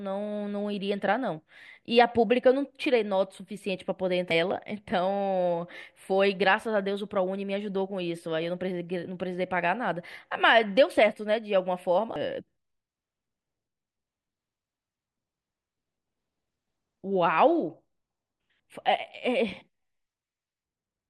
não não iria entrar não. E a pública eu não tirei nota suficiente pra poder entrar nela, então foi graças a Deus o ProUni me ajudou com isso. Aí eu não precisei não precisei pagar nada. Ah, mas deu certo, né, de alguma forma. É, uau. É, é,